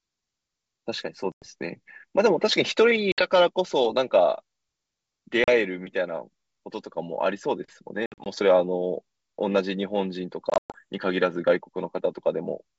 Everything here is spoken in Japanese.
確かにそうすね。まあでも確かに一人だからこそ、なんか出会えるみたいなこととかもありそうですもんね。もうそれはあの、同じ日本人とかに限らず外国の方とかでも。